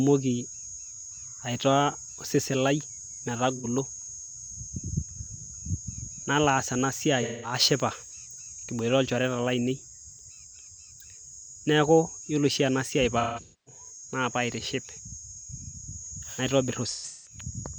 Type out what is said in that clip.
natumoki aitaa osesen lai metagolo nalo aas ena siai paashipa kiboita olchoreta lainei neeku yiolo oshi ena siai paas nanu naa paitiship naitobirr osesen.